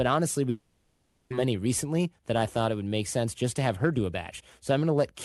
honestly, we've many recently that I thought it would make sense just to have her do a batch. So I'm going to let